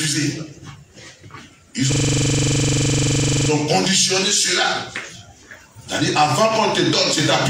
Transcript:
refusé. Ils ont conditionné cela. C'est-à-dire, avant qu'on te donne cet appui